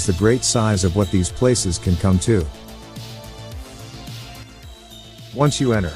the great size of what these places can come to. Once you enter,